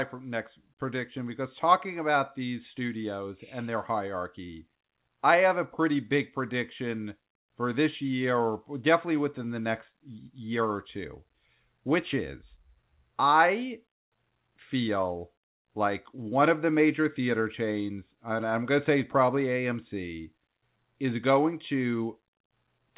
next prediction because talking about these studios and their hierarchy, I have a pretty big prediction for this year or definitely within the next year or two, which is I feel like one of the major theater chains, and I'm going to say probably AMC, is going to